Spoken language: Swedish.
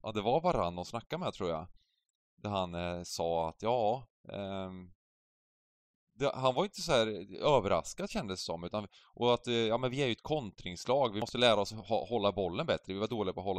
ja det var Varann de snackade med tror jag. Där han sa att ja, ehm, han var inte så överraskad kändes det som. Utan, och att ja, men vi är ju ett kontringslag, lära oss hålla bollen bättre, vi var dåliga på att hålla